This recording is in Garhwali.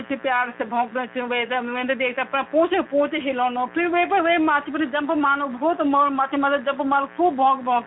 माँ रंड वे जन बरफ खुड्डन खुड्डन और गद्दा बनूंड़ां और गद्दा भीतर क्या होन्दु वो अफु ते वे माँ भेथी जांद आने की जु जु बरफ होन्दी